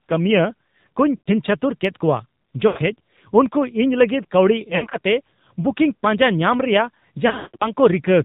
ᱠᱟᱹᱢᱤᱭᱟᱹ ᱠᱚᱧ ᱪᱷᱤᱝᱪᱷᱟᱹᱛᱩᱨ ᱠᱮᱫ ᱠᱚᱣᱟ ᱡᱚᱠᱷᱮᱡ ᱩᱱᱠᱩ ᱤᱧ ᱞᱟᱹᱜᱤᱫ ᱠᱟᱹᱣᱰᱤ ᱮᱢ ᱠᱟᱛᱮ ᱵᱩᱠᱤᱝ ᱯᱟᱸᱡᱟ ᱧᱟᱢ ᱨᱮᱭᱟᱜ ᱡᱟᱦᱟᱱ ᱵᱟᱝ ᱠᱚ ᱨᱤᱠᱟᱹ